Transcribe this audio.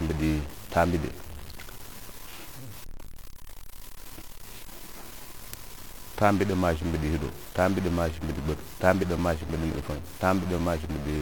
mbɨɗi taambɨdə, taambidəmashi mbɨɗi hiɗəu, taambidəmashi mbɨɗi gbək, taambidəmashi mbɨɗi mɨdfəng, taambidəmashi mbɨɗi